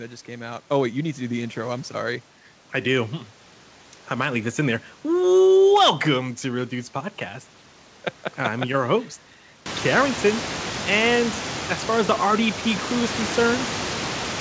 that just came out? Oh, wait, you need to do the intro. I'm sorry. I do. I might leave this in there. Welcome to Real Dudes Podcast. I'm your host, Carrington. And as far as the RDP crew is concerned,